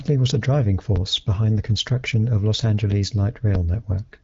Bradley was a driving force behind the construction of Los Angeles' light rail network.